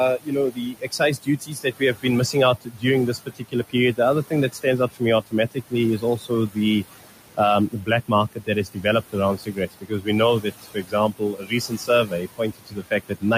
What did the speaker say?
uh, you know, the excise duties that we have been missing out during this particular period. The other thing that stands out for me automatically is also the, um, the black market that has developed around cigarettes, because we know that, for example, a recent survey pointed to the fact that 90%